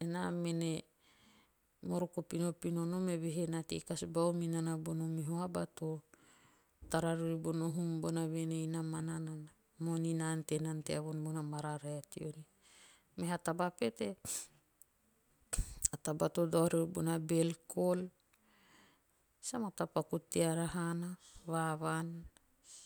enaa mene moroko pinopino nom. eve he na tei kas bau minana bono meho aba to tara rori bono hum bona vuen ei na mana nana. moni na ante nana tea von bona mararae teori. Meha taba pete. a taba to dao riori bana'belkol'sa matapaku teara haana va vaan.